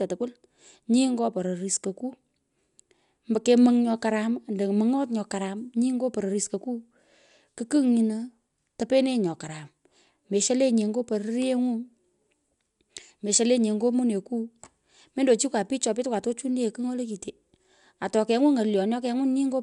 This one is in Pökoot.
ombo pich cho kulekto tukwol nyi nyo pororis ko ku ombo kemong nyo karam ando monyot nyu karam, nyi nyo pororis koku ku kigh nyino tepenenyi, nyo karam. Mesholenyi nye nyo pororyeng’u, mesholenyi, nye nyo moneku mendo chikwa pich cho petei to chuniea kigh nyolee kitee. ato kenywan ny’olyon nyo kengwan nyi ngo